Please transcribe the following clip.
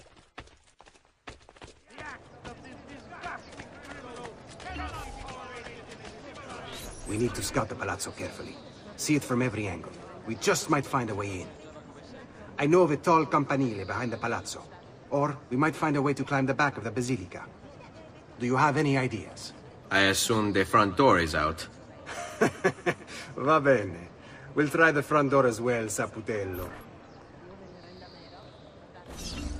We need to scout the palazzo carefully. See it from every angle. We just might find a way in. I know of a tall campanile behind the palazzo. Or we might find a way to climb the back of the basilica. Do you have any ideas? I assume the front door is out. Va bene. We'll try the front door as well, Saputello.